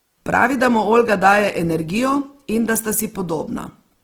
Pravi, da mu Olga daje energijo in da sta si podobna.